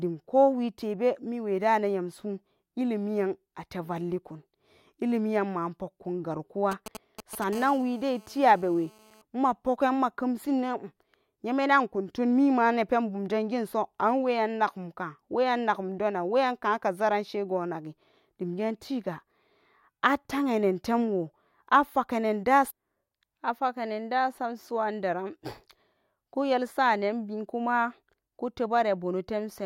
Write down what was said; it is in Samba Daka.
Dimkowi tebe miweda iyamsu ilimiyan ate vallikun ilimi an mapoknon garkuwa sa'anan widan tiyabewwe mapogan makemsinan eh yeme nan ikan tu mimanebum jangin penso an weyan nakumka, weyan nakumdonan weyanka kaza ran shegonagi dimgitiga ata enan temwo afagenen dasam suran deran kuyelsanenbi kuma kutebari bonotem